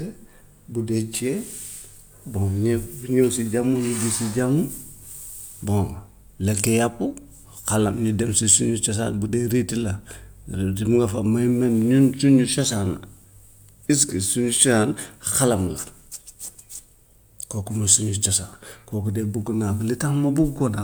bu dee céet bu ñe- bu ñëwee si jàmm, ñibbi si jàmm, bon lekk yàpp, xalam ñu dem si suñu cosaan bu dee riiti la loolu de moo xam mais même même suñu cosaan la, puisque suñu cosaan xalam la, kooku mooy suñu cosaan, kooku de bugg naa ko. Li tax ma bugg ko nag,